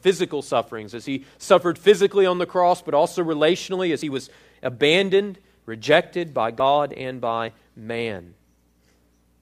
physical sufferings as he suffered physically on the cross, but also relationally as he was abandoned, rejected by God and by man.